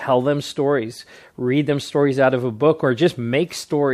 tell them stories, read them stories out of a book, or just make stories